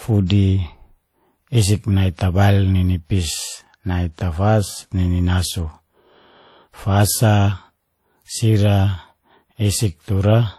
fudi, isik nai tabail nini pis nai tafas nini nasu, fasa, sira isik tura